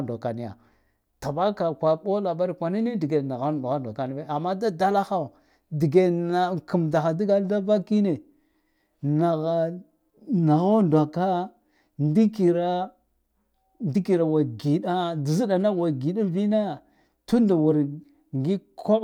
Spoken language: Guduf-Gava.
niya tkhbahaka ɓo labari kwarana ni dge amma da dalaho age na kam daha dgal da vakine nagha nghondaka ndikira ndikira wur giɗa zɗagh wur giɗa vine tuna wur ngik